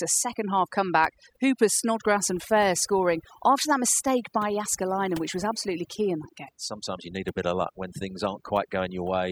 a second half comeback. Hooper, Snodgrass, and Fair scoring after that mistake by Jaaskelainen, which was absolutely key in that game. Sometimes you need a bit of luck when things aren't quite going your way.